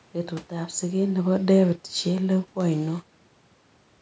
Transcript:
Betutab siget ne po david siele ko ainon